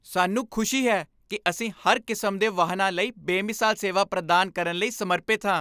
ਸਾਨੂੰ ਖੁਸ਼ੀ ਹੈ ਕਿ ਅਸੀਂ ਹਰ ਕਿਸਮ ਦੇ ਵਾਹਨਾਂ ਲਈ ਬੇਮਿਸਾਲ ਸੇਵਾ ਪ੍ਰਦਾਨ ਕਰਨ ਲਈ ਸਮਰਪਿਤ ਹਾਂ।